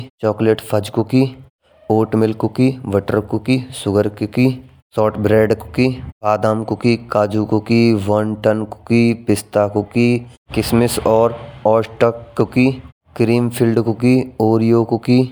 Chocolate fruits cookie. Oatmeal cookie वोटाराको cookie, sugar cookie. Shortbread cookie बादाम cookie काजू cookie. वेंटन कुकी पिस्ता कुकी किशमिश और ओस्टक cookie cream filled cookie, Oreo cookie